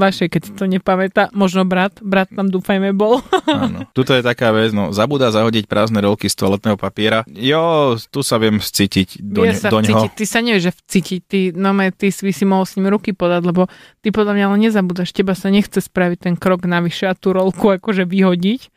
vašej, keď si to nepamätá. Možno brat, brat tam dúfajme bol. Áno. Tuto je taká vec, no zabúda zahodiť prázdne rolky z toaletného papiera. Jo, tu sa viem cítiť. do, ne, sa do neho. ňoho. Ty sa nevieš, že cítiť. Ty, no, ty si, si mohol s ním ruky podať, lebo ty podľa mňa ale nezabúdaš. Teba sa nechce spraviť ten krok navyše a tú rolku akože vyhodiť